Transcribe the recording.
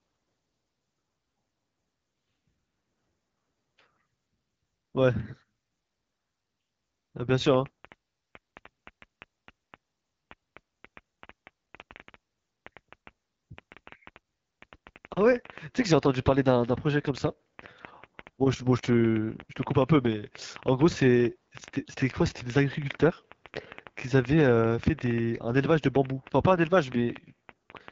Ouais, ah, bien sûr. hein. Ah ouais? Tu sais que j'ai entendu parler d'un d'un projet comme ça. Bon, je, bon, je te, je te coupe un peu, mais en gros, c'est, c'était c'était quoi? C'était des agriculteurs qui avaient euh, fait des, un élevage de bambou. Enfin, pas un élevage, mais